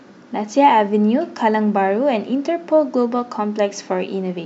Lasia Avenue Kallang Bahru and Interpol Global Complex for Innovation